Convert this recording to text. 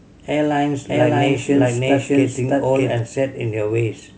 airlines like nations start getting old and set in their ways